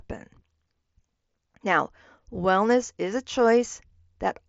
happen. Now, wellness is a choice that